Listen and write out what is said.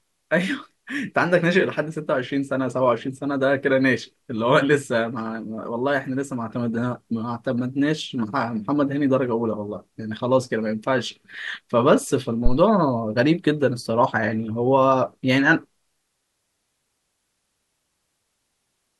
ايوه انت عندك ناشئ لحد 26 سنه 27 سنه ده كده ناشئ اللي هو لسه ما... ما- والله احنا لسه ما اعتمدنا ما اعتمدناش مع محمد هاني درجه اولى والله يعني خلاص كده ما ينفعش فبس فالموضوع غريب جدا الصراحه يعني هو يعني